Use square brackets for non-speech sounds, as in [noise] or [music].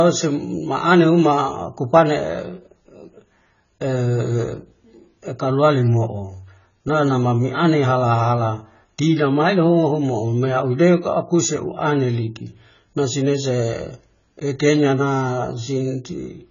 osem maa ane uma kupane [hesitation] ekalo ale mo'o na nama miane hala hala tinamai naho mohome maume uade akuse uane liki nase nese ekenyna unsinci